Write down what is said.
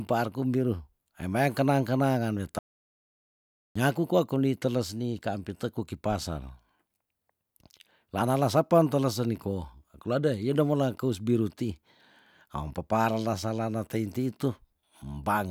paar ku mbiru emeyang kenang kenangan wetae nyaku kwa kulii telesni kaampit te ku kipasar laanala sapen teles se niko kelede hiyo do mo lakus biru ti ang pepara la salana tei ti tu empango